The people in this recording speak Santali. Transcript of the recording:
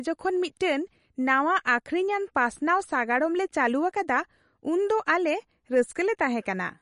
ᱡᱚᱠᱷᱚᱱ ᱢᱤᱫᱴᱟᱝ ᱱᱟᱶᱟ ᱟᱹᱠᱷᱨᱤᱧᱟᱱ ᱯᱟᱥᱱᱟᱣ ᱥᱟᱜᱟᱲᱚᱢ ᱞᱮ ᱪᱟᱹᱞᱩ ᱟᱠᱟᱫᱟ, ᱩᱱᱫᱚ ᱟᱞᱮ ᱨᱟᱹᱥᱠᱟᱞᱮ ᱛᱟᱦᱮᱸ ᱠᱟᱱᱟ ᱾